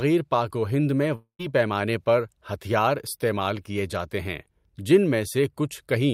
پاک و ہند میں پیمانے پر ہتھیار استعمال کیے جاتے ہیں، جن میں سے کچھ کہیں